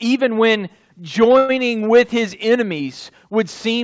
even when joining with his enemies would seem